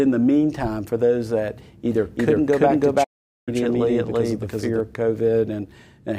in the meantime, for those that either couldn't go back to church immediately because of the fear of COVID and, and